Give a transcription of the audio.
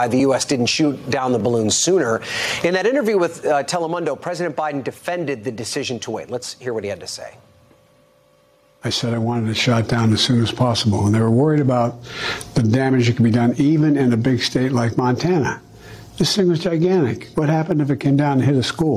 the U.S. didn't shoot down the balloon sooner. In that interview with uh, Telemundo, President Biden defended the decision to wait. Let's hear what he had to say. I said I wanted it shot down as soon as possible. And they were worried about the damage that could be done even in a big state like Montana. This thing was gigantic. What happened if it came down and hit a school?